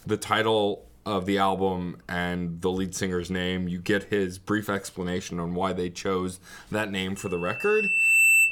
the title of the album and the lead singer's name, you get his brief explanation on why they chose that name for the record.